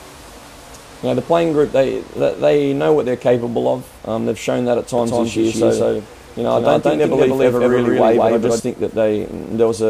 you know, the playing group, they, they know what they're capable of. Um, they've shown that at times this year. So you know, I don't think their belief ever really wavered. I just think that they there was